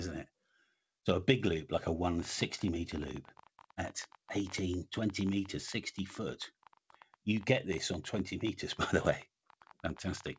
isn't it? So a big loop, like a 160 meter loop at 18, 20 meters, 60 foot. You get this on 20 meters, by the way. Fantastic.